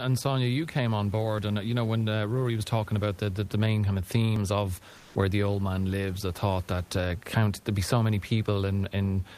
and Sonya, you came on board, and uh, you know when uh, Ruaidhrí was talking about the, the, the main kind of themes of where the old man lives, I thought that uh, count there'd be so many people in, in